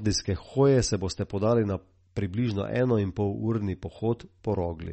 nordijske hoje se boste podali na približno enoinpolurni pohod po Rogli.